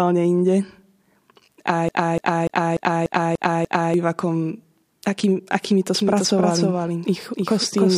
jinde aj v akom, aký, akými to spracovali, ich kostýmy